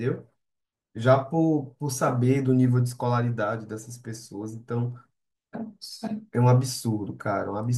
Já por, por saber do nível de escolaridade dessas pessoas, então é um absurdo, cara, é um